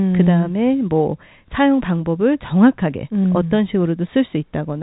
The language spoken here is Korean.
그 다음에 뭐 사용 방법을 정확하게 음. 어떤 식으로도 쓸 수 있다거나